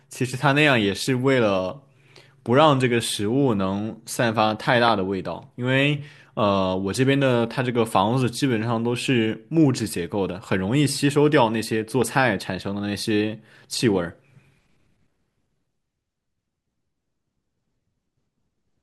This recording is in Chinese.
其实它那样也是为了。不让这个食物能散发太大的味道，因为呃，我这边的它这个房子基本上都是木质结构的，很容易吸收掉那些做菜产生的那些气味儿。